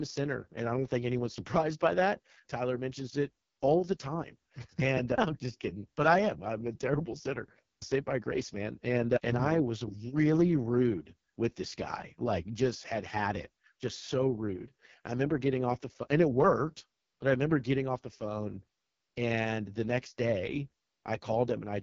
a sinner and i don't think anyone's surprised by that tyler mentions it all the time and uh, i'm just kidding but i am i'm a terrible sinner saved by grace man and uh, and mm-hmm. i was really rude with this guy, like just had had it, just so rude. I remember getting off the phone and it worked, but I remember getting off the phone and the next day I called him and I